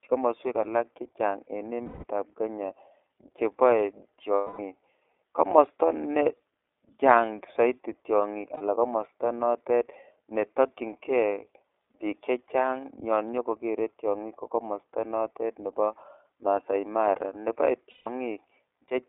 alak chechang en emetab Kenya cheboe tiong'ik, komosto nechang soiti tiong'ik alaa komosto notet netokying'e biik chechang yoon inyokokere tiong'ik ko komosto notet nebo Maasai Mara neboe tiong'ik